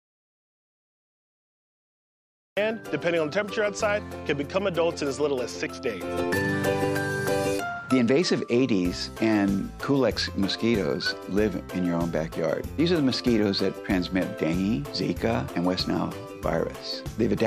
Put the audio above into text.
and, depending on the temperature outside, can become adults in as little as six days. The invasive Aedes and Culex mosquitoes live in your own backyard. These are the mosquitoes that transmit dengue, Zika, and West Nile virus. They've